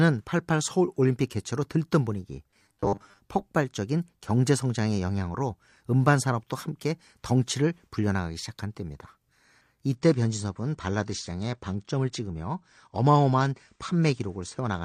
당신은88 서울 올림픽 개최로 들뜬 분위기, 또 폭발적인 경제 성장의 영향으로 음반 산업도 함께 덩치를 불려나가기 시작한 때입니다. 이때 변진섭은 발라드 시장에 방점을 찍으며 어마어마한 판매 기록을